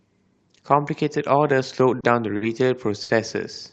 complicated orders slowed down the retail processes